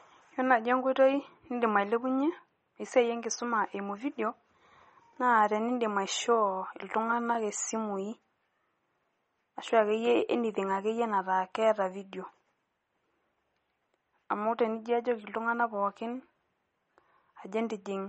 Yiolo naaji enkoitoi nidim ailepunyie esiai e nkisuma eimu video. Naa tenidim aisho iltung`ana simui ashu akeyie anything nataa keeta video. Amu tenijo ajoki iltung`anak pookin entijing,